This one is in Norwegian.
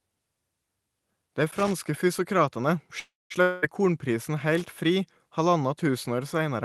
Dei franske fysiokratane slepte kornprisen heilt fri halvtanna tusenår seinare.